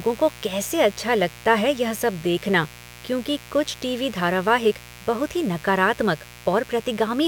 को कैसे अच्छा लगता है यह सब देखना क्योंकि कुछ टीवी धारावाहिक बहुत ही नकारात्मक और प्रतिगामी